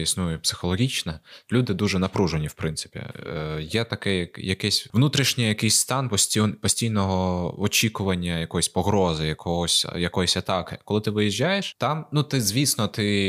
існує психологічна. Люди дуже напружені, в принципі. Е, є таке якийсь внутрішній якийсь стан постійного очікування, якоїсь погрози, якогось якоїсь атаки. Коли ти виїжджаєш, там ну ти, звісно, ти